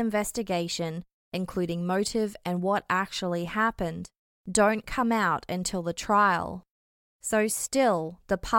investigation, including motive and what actually happened, don't come out until the trial. So, still, the